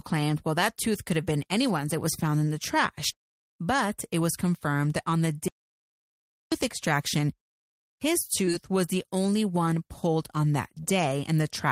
claimed, well, that tooth could have been anyone's, it was found in the trash. But it was confirmed that on the day tooth extraction, his tooth was the only one pulled on that day, and the trash